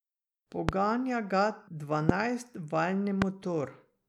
Poganja ga dvanajstvaljni motor.